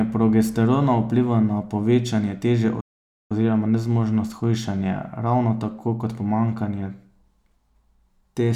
progesterona vpliva na povečanje teže oziroma nezmožnost hujšanja, ravno tako kot pomanjkanje